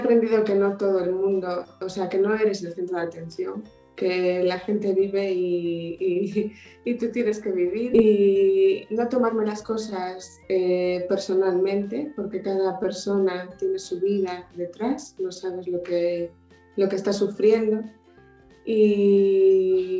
aprendido que no todo el mundo, o sea, que no eres el centro de atención, que la gente vive y tú tienes que vivir y no tomarme las cosas eh, personalmente, porque cada persona tiene su vida detrás, no sabes lo que, lo que está sufriendo, y